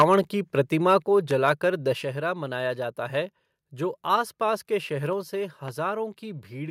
'रावण की प्रतिमा' को जलाकर दशहरा मनाया जाता है, जो आस पास के शहरों से हजारों की भीड़